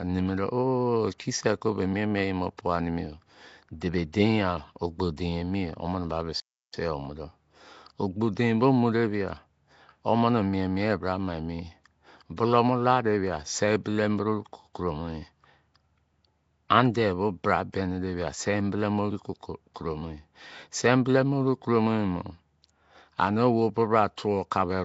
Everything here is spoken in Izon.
nemi do, oh! Ekiseh ko be mien-mien ye pua nimi yan? De bei dein, ogbo-dein emi ye. Womini ba bisi yo o mudo. Ogbo deru bo nu de bia, womini mien mien emi. Bulou o mu la de bịa, sei-embelemo oru ki koro mo yi. Ande bo bra beni de bia, sei-embelemo oru ki koro mọ yi. Sei-embe̱le̱mo̱-oru koro mọ yi bẹ, ani wo bo bra tụọ kabu